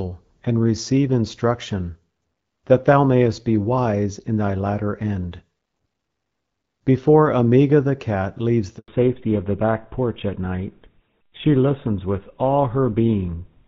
and receive instruction, that thou mayest be wise in thy latter end." Before Amiga the cat leaves the safety of the back porch at night, she listens with all her being